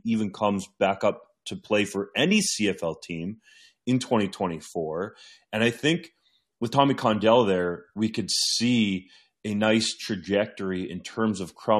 even comes back up to play for any CFL team in 2024. And I think with Tommy Condell there, we could see a nice trajectory in terms of Crum's